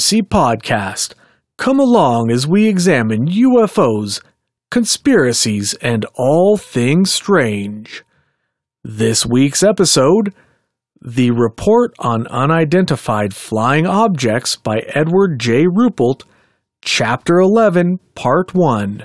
Podcast. Come along as we examine UFOs, conspiracies, and all things strange. This week's episode The Report on Unidentified Flying Objects by Edward J. Ruppelt, Chapter 11, Part 1.